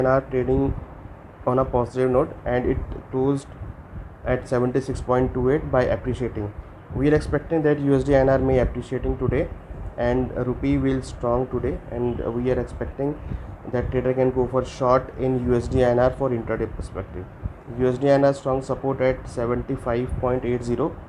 inr trading on a positive note and it closed at 76.28 by appreciating we are expecting that usd inr may appreciating today and rupee will strong today and we are expecting that trader can go for short in usd inr for intraday perspective USD INR strong support at 75.80